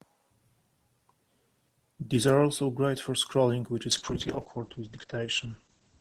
These are also great for scrolling, which is pretty awkward with dictation.